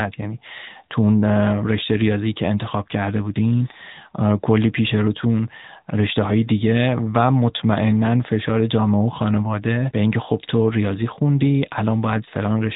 یعنی تو اون رشته ریاضی که انتخاب کرده بودین کلی پیش روتون رشته های دیگه و مطمئنا فشار جامعه و خانواده به اینکه خب تو ریاضی خوندی الان باید فلان